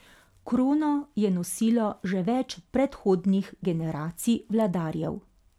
Krono je nosilo že več predhodnih generacij vladarjev.